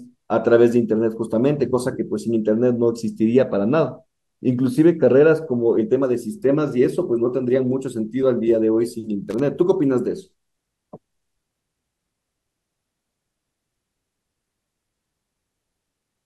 a través de Internet justamente, cosa que pues sin Internet no existiría para nada. Inclusive carreras como el tema de sistemas y eso, pues no tendrían mucho sentido al día de hoy sin Internet. ¿Tú qué opinas de eso?